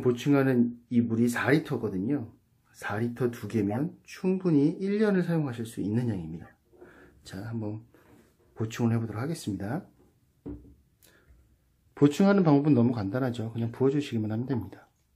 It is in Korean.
보충하는 이 물이 4리터거든요 4리터 두 개면 충분히 1년을 사용하실 수 있는 양입니다 자 한번 보충을 해보도록 하겠습니다 보충하는 방법은 너무 간단하죠 그냥 부어주시기만 하면 됩니다